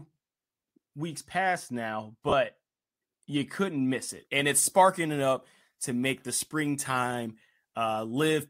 weeks past now, but you couldn't miss it. And it's sparking it up to make the springtime uh, live